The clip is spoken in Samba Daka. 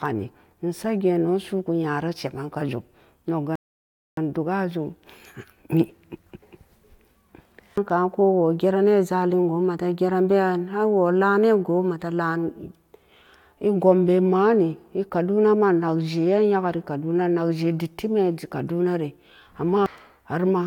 yagani ensa geen ino su'uku nyera shema kazum nogga ndugga zum ko woo geranne salingo emate geran been ha-nwo la'an been goo ematte la'an e-gombe emani e-kadunama innag je'en yaggari kaduna innak jee dittim-eh kadunari amma harma